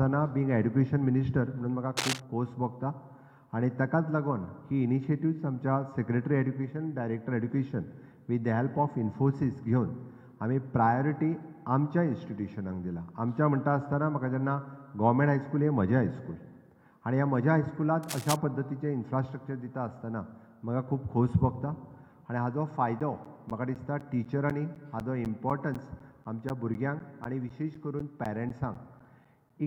आसतना being education minister म्हणून म्हाका खूब खोस भोगता आनी ताकाच लागून ही इनिशिएटिव्स आमच्या secretary education director education with the help of Infosys घेवन आमी प्रायोरिटी आमच्या इन्स्टिट्युशनांक दिला आमच्या म्हणटा आसतना म्हाका जेन्ना गोवमेंट हायस्कूल हें म्हजें हायस्कूल आनी ह्या म्हज्या हायस्कुलांत अशा पद्दतीचें इन्फ्रास्ट्रक्चर दिता आसतना म्हाका खूब खोस भोगता आनी हाजो फायदो म्हाका दिसता टिचरांनी हाजो इम्पोर्टन्स आमच्या भुरग्यांक आनी विशेश करून पेरंट्सांक